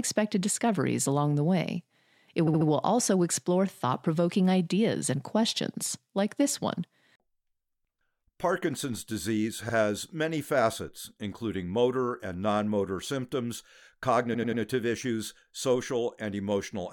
unexpected discoveries along the way. It will also explore thought provoking ideas and questions, like this one. Parkinson's disease has many facets, including motor and non motor symptoms, cognitive issues, social and emotional